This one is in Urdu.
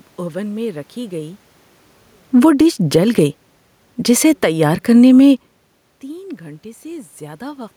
اوون میں رکھی گئی وہ ڈش جل گئی جسے تیار کرنے میں تین گھنٹے سے زیادہ وقت